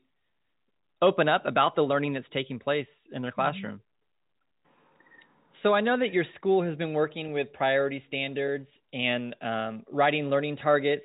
open up about the learning that's taking place in their mm-hmm. classroom. Mm-hmm. So I know that your school has been working with priority standards and um, writing learning targets.